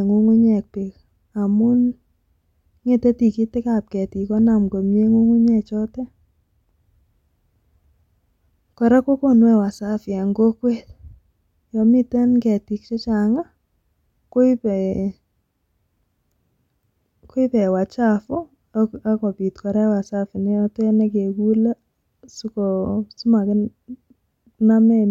ngungunyek beek amun ngetet tikitik ab ketik konam komie ngungunyek chotet. Koraa kokonu ewa safi en kokwet yon miten ketik che Changi koibee koibe ewa chafu ako akopit Koraa ewa safi ne notet nekekule sikoo simanamech